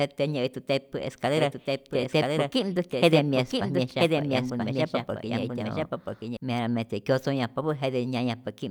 jejtzye nyä'ijtu tepä escalera, je tepä ki'mtäk jete myespa myesyajpa, yampän myesyajpa por que nyä'ijtyaju meramente kyotzonhyajpapä'i, jete nyayajpa ki'mtäk